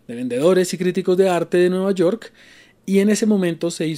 de vendedores y críticos de arte de Nueva York y en ese momento se hizo